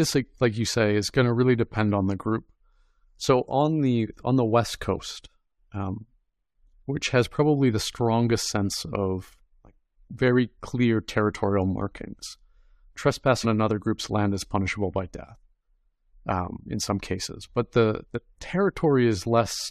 this like, like you say is going to really depend on the group. So on the on the West Coast, um, which has probably the strongest sense of like, very clear territorial markings, trespassing on another group's land is punishable by death. Um, in some cases, but the the territory is less